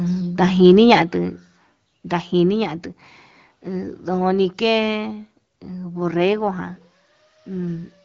ndajiniñatu ndajiniñatu ndojo nike borrego jan